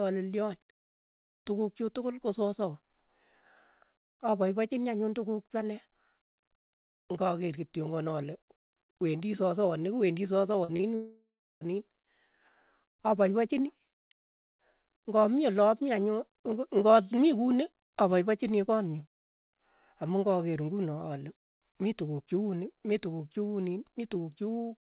ale lyon. tukuuk chuk tukul ko sosoo, apaipachini anyun tukuk chu anee, ngakeer kityongon ale wendi sosowo ni wendi sosowo niin niin wendi sosowo niin, apaipachini, ng'ami ole ami anyun, ng'a mii kuni apaipachini koot nyu, amu ng'akeer ng'uno ale mi tukuuk che uni mi tukuuk che uu niin, mii tukuk che uu